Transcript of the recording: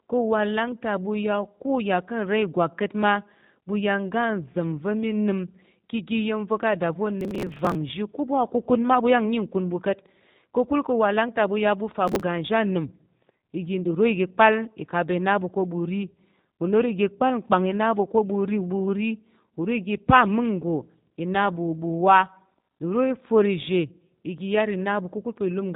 ka̱ walang ta ko a ya ka̱ nra ìgwak ka̱t ma ɓu ya ngga nza̱m va̱ mí nəm ki igi iya̱m va̱ mí nəm, ka a yada va̱ onəm i vang nzhi. Ko ɓu wa kukun ma ɓu nyi nkun ɓu ka̱t, ka̱kul ka̱ walang ta ɓu ya ɓu fa ɓu ga nzhi anəm, igi uro igi kpal ikaba i na ɓu ko ɓu ri. unoro igi kpal nkpang i na ɓu ko ɓu ri ɓu ri. Uro igi pa mməng nggo i na ɓu, ɓu wa, uro for izhe igi yar i na ɓu ka̱kul pa̱ ilum